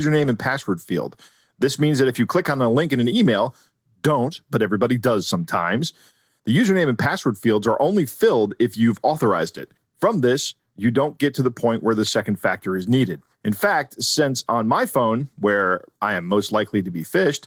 username and password field. This means that if you click on a link in an email, don't, but everybody does sometimes, the username and password fields are only filled if you've authorized it. From this, you don't get to the point where the second factor is needed. In fact, since on my phone, where I am most likely to be phished,